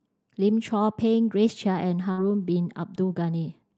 Lim Chor Pee Grace Chia and Harun bin Abdul Ghani